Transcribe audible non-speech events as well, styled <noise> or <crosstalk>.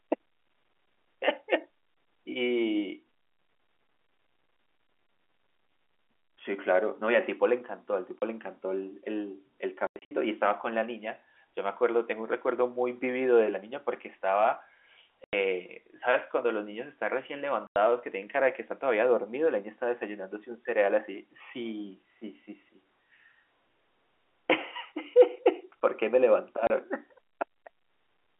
Y, Sí, claro. No, y al tipo le encantó, al tipo le encantó el, el- el cafecito y estaba con la niña. Yo me acuerdo, tengo un recuerdo muy vivido de la niña porque estaba, eh, ¿sabes? Cuando los niños están recién levantados, que tienen cara de que están todavía dormidos, la niña está desayunándose un cereal así. Sí, sí, sí, sí. ¿Por qué me levantaron? <laughs>